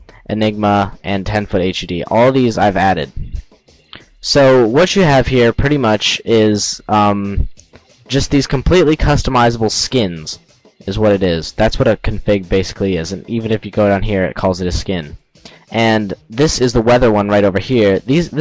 Enigma and 10 foot HUD all these I've added so what you have here pretty much is um, just these completely customizable skins is what it is. That's what a config basically is, and even if you go down here, it calls it a skin. And this is the weather one right over here. These This